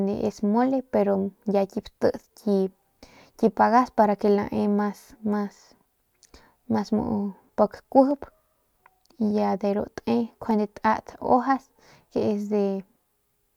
njuande es mole pero ya ki batit ki pagas para ke lae mas mas mas muu pik kuijip y ya de ru te njuande tata hojas que es de.